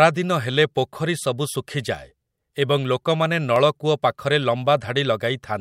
ଖରାଦିନ ହେଲେ ପୋଖରୀ ସବୁ ଶୁଖିଯାଏ ଏବଂ ଲୋକମାନେ ନଳକୂଅ ପାଖରେ ଲମ୍ବା ଧାଡ଼ି ଲଗାଇ